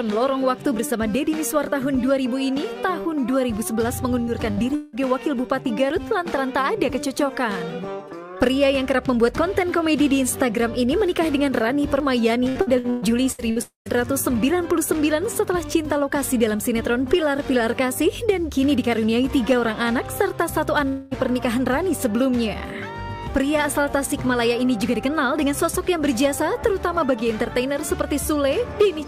Lorong Waktu bersama Deddy Miswar tahun 2000 ini, tahun 2011 mengundurkan diri sebagai wakil Bupati Garut lantaran tak ada kecocokan. Pria yang kerap membuat konten komedi di Instagram ini menikah dengan Rani Permayani pada 5 Juli 1999 setelah cinta lokasi dalam sinetron Pilar-Pilar Kasih dan kini dikaruniai tiga orang anak serta satu anak pernikahan Rani sebelumnya. Pria asal Tasikmalaya ini juga dikenal dengan sosok yang berjasa terutama bagi entertainer seperti Sule, Dini